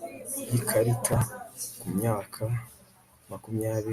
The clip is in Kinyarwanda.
yikarita kumyaka makumyabiri